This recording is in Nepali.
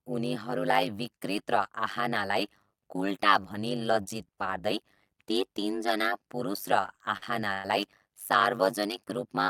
उनीहरूलाई विकृत र आहानालाई कुलटा भनी लज्जित पार्दै ती तिनजना पुरुष र आहानालाई सार्वजनिक रूपमा